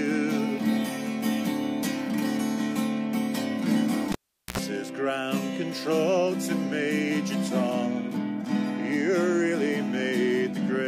you. This is ground control to Major Tom. You really made the